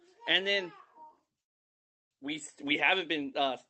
and then we we haven't been uh,